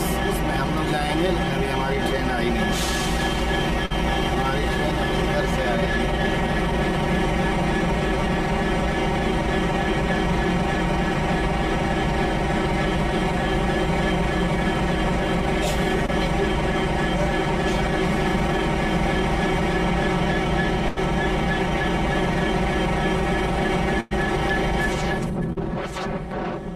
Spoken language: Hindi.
उसमें हम लोग जाएंगे